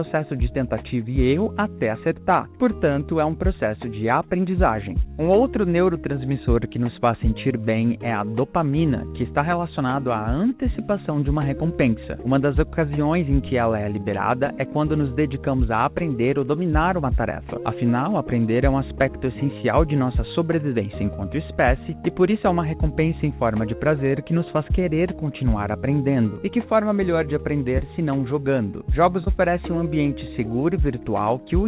processo de tentativa e erro até acertar, portanto, é um processo de aprendizagem. Um outro neurotransmissor que nos faz sentir bem é a dopamina, que está relacionado à antecipação de uma recompensa. Uma das ocasiões em que ela é liberada vida é quando nos dedicamos a aprender ou dominar uma tarefa. Afinal, aprender é um aspecto essencial de nossa sobrevivência enquanto espécie e por isso é uma recompensa em forma de prazer que nos faz querer continuar aprendendo. E que forma melhor de aprender se não jogando? Jogos oferecem um ambiente seguro e virtual que o